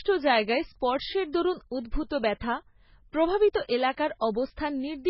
জায়গায় স্পর্শের দরুণ উদ্ভূত ব্যথা প্রভাবিত এলাকার অবস্থান নির্দিষ্ট